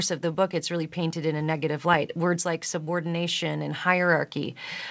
of the book it's really painted in a negative light words like subordination and hierarchy